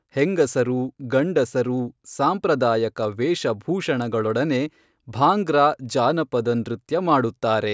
ಹೆಂಗಸರೂ ಗಂಡಸರೂ ಸಾಂಪ್ರದಾಯಕ ವೇಷ ಭೂಷಣಗಳೊಡನೆ ಭಾಂಗ್ರಾ ಜಾನಪದ ನೃತ್ಯ ಮಾಡುತ್ತಾರೆ